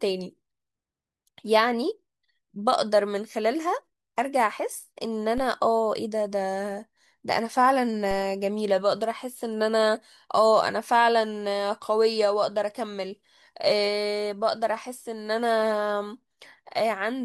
تاني يعني بقدر من خلالها ارجع احس ان انا اه ايه ده ده ده انا فعلا جميلة بقدر احس ان انا اه انا فعلا قوية واقدر اكمل أه بقدر احس ان انا آه، عندي